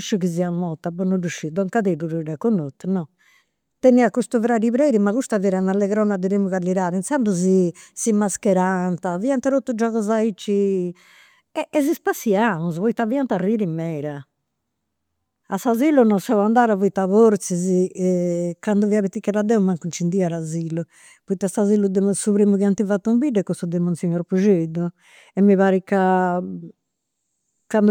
sciu chi siat morta, boh non ddu sciu, don Cadeddu tui dda connotu, no? Teniat custu fradi, ma custa fiat una allegrona de prima callidadi, inzandus si si mascherant, fiant totus giogus aici. E si spassiamus, poita fadiant arriri meda. A s'asilu non seu andada poita forzis candu fia pitichedda deu mancu nci nd'iat asilu, poita s'asilu de monsignor, su primu chi ant fatu in bidda est cussu de monsignor Puxeddu, e mi parit ca candu